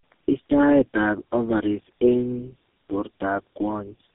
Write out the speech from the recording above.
istaet ap ovaries eng portap kwany